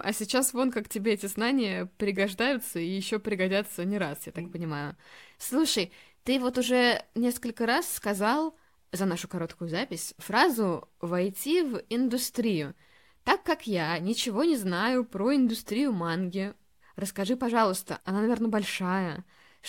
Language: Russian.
а сейчас вон как тебе эти знания пригождаются и еще пригодятся не раз, я так понимаю. Слушай, ты вот уже несколько раз сказал за нашу короткую запись фразу «войти в индустрию». Так как я ничего не знаю про индустрию манги, расскажи, пожалуйста, она, наверное, большая,